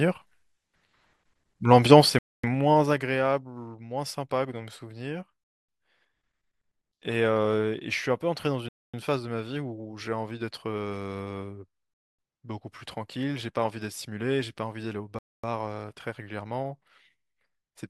L'ambiance est moins agréable, moins sympa que dans mes souvenirs. Et, euh, et je suis un peu entré dans une phase de ma vie où j'ai envie d'être euh, beaucoup plus tranquille, j'ai pas envie d'être stimulé, j'ai pas envie d'aller au bar euh, très régulièrement. C'est